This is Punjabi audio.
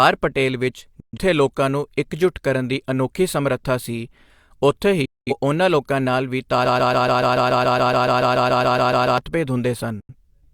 ਪਟੇਲ ਵਿੱਚ ਜਿੱਥੇ ਲੋਕਾਂ ਨੂੰ ਇਕਜੁੱਟ ਕਰਨ ਦੀ ਅਨੋਖੀ ਸਮਰੱਥਾ ਸੀ, ਉੱਥੇ ਹੀ ਉਹ ਉਨ੍ਹਾਂ ਲੋਕਾਂ ਨਾਲ ਵੀ ਤਾਲਮੇਲ ਮਤਭੇਦ ਹੁੰਦੇ ਸਨ।